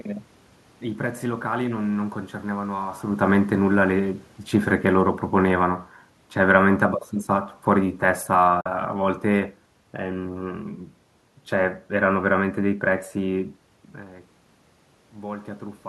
perché i prezzi locali non, non concernevano assolutamente nulla le cifre che loro proponevano, cioè veramente abbastanza fuori di testa, a volte ehm, cioè, erano veramente dei prezzi eh, volti a